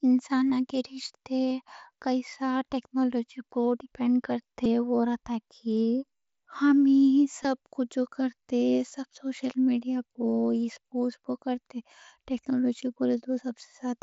انساناں کے رشتہاں کیسا ٹیکنالوجی پہ ڈیپینڈ کرتے رہتا۔ ہم سب جو کرتے، سب سوشل میڈیا پہ ایکسپوز کرتے۔ ٹیکنالوجی بولے تو سب سے زیادہ